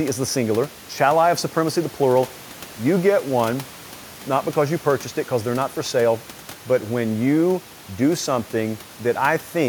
is the singular, Chalice of Supremacy, the plural. You get one, not because you purchased it, because they're not for sale, but when you do something that I think